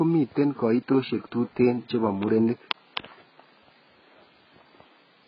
komiten kaitoshek tuten chepo murenig